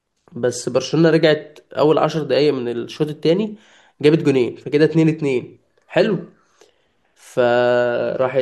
بس برشلونة رجعت اول عشر دقايق من الشوط التاني جابت جونين فكده اتنين اتنين حلو فراحت